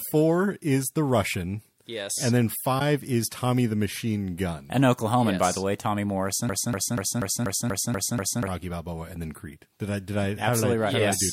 four is the Russian. Yes. And then five is Tommy the Machine Gunn. An Oklahoman, yes. by the way, Tommy Morrison. Rocky Balboa and then Creed. Did I did I absolutely did I, right? How yes, did I do?